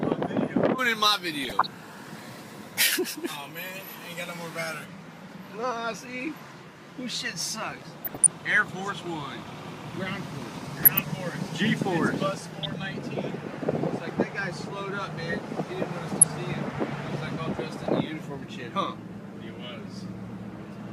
Doing in my video oh man, ain't got no more battery. Nah, see, who shit sucks? Air Force One, Ground Force, Ground Force, G Force, it's Bus 419. It's like that guy slowed up, man. He didn't want us to see him. He's like all dressed in the uniform and shit, huh?